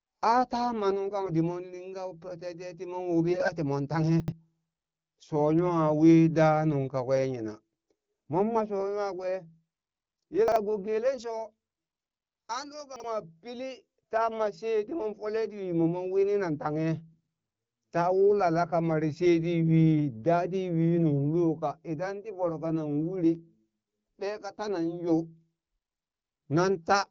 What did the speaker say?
Ata ma nungkang timon ɗingan te te timon wuɓi a timon tanghe sho nwa we da nuŋ kakwe yina mon mat sho nwa kwe yelako gelen sho a lokamwa pili ta ma shee timon fole ti yumo mon winina nan tanghe ta wula laka mare she ti yui da ti yui nu loka idan ti voro kanang wuri ɓeka tanan yo nanta